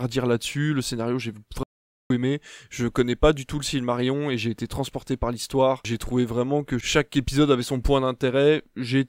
redire là-dessus. Le scénario, j'ai vraiment aimé. Je connais pas du tout le Silmarion et j'ai été transporté par l'histoire. J'ai trouvé vraiment que chaque épisode avait son point d'intérêt. J'ai